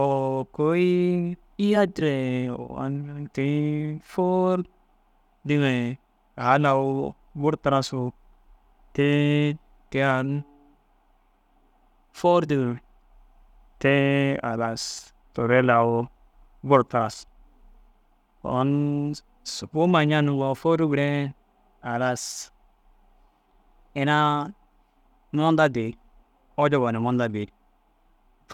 Kôi iya dire ogon kôi fôor dîiŋa ye taŋa lau buru tarasu tee keya unnu fôor dîiŋa te halas toore lau buru taras. Ogon subuma ña nuŋoo? Fôruu mire halas ina munda dii, ojoba ni munda dii.